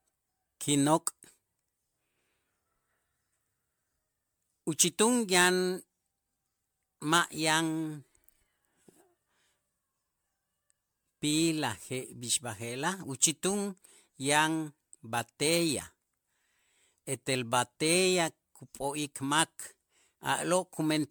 kinok' uchitun yan ma' yan pila jeb'ix b'aje'laj, uchitun yan b'ateyaj etel b'ateyaj kup'o'ik mak a'lo'